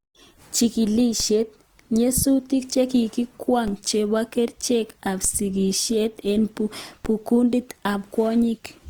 Chigilisyet: Nyasutik che ki kwong'e chebo kerichek ab sigisyet eng kundit ab kwonyik